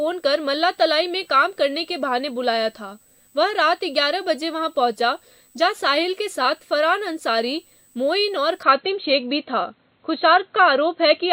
phone कर मल्ला तलाई में काम करने के बहाने बुलाया था वह रात 11 बजे वहां पहुंचा जहां साहिल के साथ फरहान अंसारी मोइन और खातिम शेख भी था खुशार्क का आरोप है कि